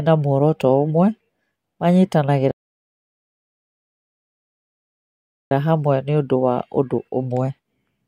na muoroto ũmwe manyitanagĩra hamwe nĩ ũndũ wa ũndũ ũmwe